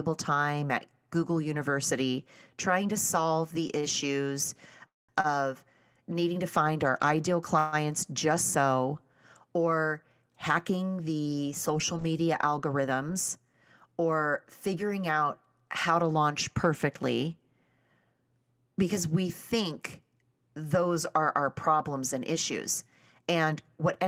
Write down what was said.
time at Google University trying to solve the issues of needing to find our ideal clients just so, or hacking the social media algorithms or figuring out how to launch perfectly because we think those are our problems and issues. And what